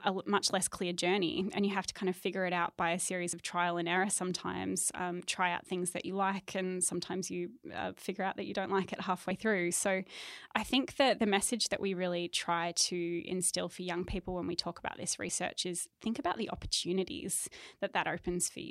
a, much less clear journey, and you have to kind of figure it out by a series of trial and error. Sometimes um, try out things that you like, and sometimes you uh, figure out that you don't like it halfway through. So, I think that the message that we really try to instill for young people when we talk about this research is think about the opportunities that that opens for